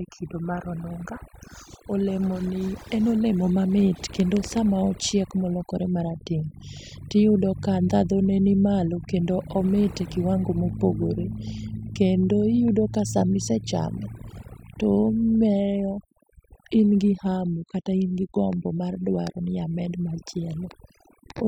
e kido mar onunga. Olemoni en olemo mamit kendo sama ochiek molokore marateng' tiyudo ka ndhadhune ni malo kendo omit e kiwango mopogore. Kendo iyudo ka samisechame to in gi hamu kata ingi gombo ni amed machielo.